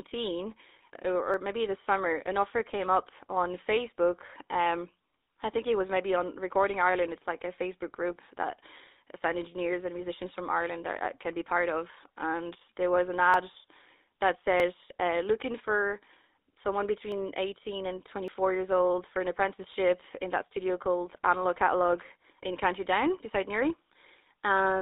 or maybe the summer, an offer came up on Facebook. Um, I think it was maybe on Recording Ireland. It's like a Facebook group that sound engineers and musicians from Ireland are, uh, can be part of. And there was an ad that said, uh, looking for someone between 18 and 24 years old for an apprenticeship in that studio called Analog Catalog in County Down beside Newry. And